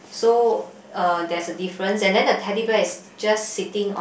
so uh there's a difference and then the Teddy Bear is just sitting